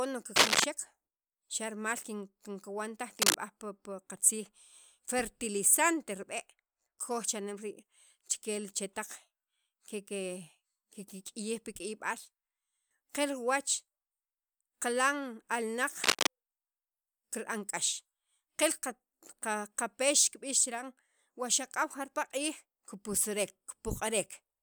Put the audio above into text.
kikojxek xa' rimal kinkawan taj kinb'aj pil qatzij fertilante rib'e' kikoj cha'nem rii' che li chetaq kik'iyij pi k'iyb'al qel riwach qilan alnaq kira'an k'ax qil ta qil qapex kib'ix chiran wa xaq'aw jarpala' q'iij kipusrek kipoq'rek.